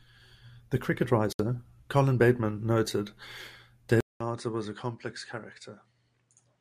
The cricket writer, Colin Bateman, noted, David Larter was a complex character.